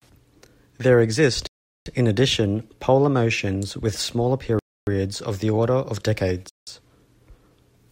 There exist, in addition, polar motions with smaller periods of the order of decades.